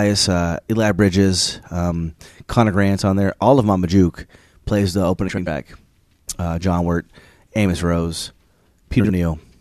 Elias. Uh, Eli Bridges. Um, Connor Grant's on there. All of Mama Juke plays the opening track. Uh, John Wirt, Amos Rose, Peter Neal.